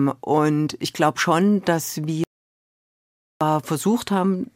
und ich glaube schon, dass wir zwar versucht haben,